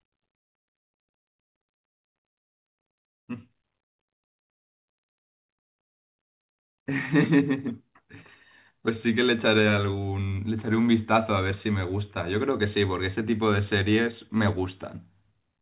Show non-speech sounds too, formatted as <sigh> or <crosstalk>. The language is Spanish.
<laughs> Pues sí que le echaré algún, le echaré un vistazo a ver si me gusta. Yo creo que sí, porque ese tipo de series me gustan.